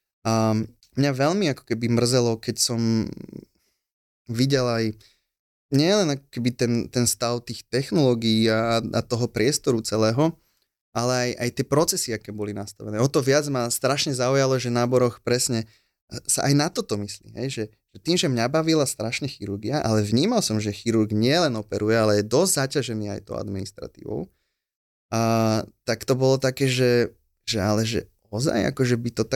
A mňa veľmi ako keby mrzelo, keď som videl aj nielen ako keby ten, ten stav tých technológií a, a toho priestoru celého, ale aj, aj tie procesy, aké boli nastavené. O to viac ma strašne zaujalo, že náboroch presne uh, sa aj na toto myslí. Hej? Že, že tým, že mňa bavila strašne chirurgia, ale vnímal som, že chirurg nielen operuje, ale je dosť zaťažený aj to administratívou, a, tak to bolo také, že, že ale že ozaj, akože by to